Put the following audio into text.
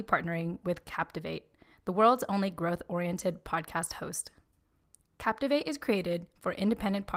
partnering with Captivate, the world's only growth oriented podcast host. Captivate is created for independent